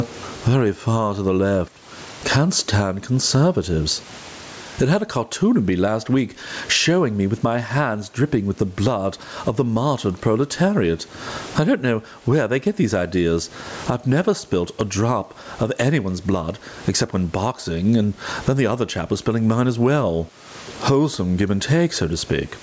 Very far to the left. Can't stand conservatives. It had a cartoon of me last week, showing me with my hands dripping with the blood of the martyred proletariat. I don't know where they get these ideas. I've never spilt a drop of anyone's blood, except when boxing, and then the other chap was spilling mine as well. Wholesome give and take, so to speak.